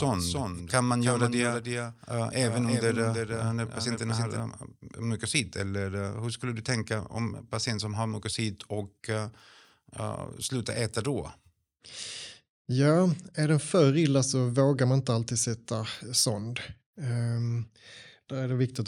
sond. Kan man göra det Eh, även under eh, när patienten har eh, mukosid? Eller hur skulle du tänka om patient som har mukosid och slutar äta då? Ja, är den för illa så vågar man inte alltid sätta sond. Um, där är det viktigt